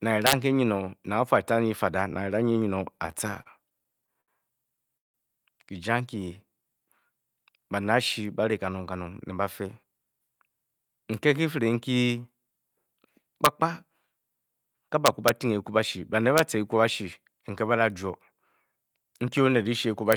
a-fu a-ca nyi badati nang a-fu a-ca era nyi e-nyin o nang nyi fada kyije ankyi banet ashi ba-ii kanong kanong ne ba-fe nke kyi-fim nkyi, kpa kpa ba-ku bn̄-ti ng ekwabashi banet ba-ee ekwabashi ba-aajwo nkyi onet dyishi ekwabashi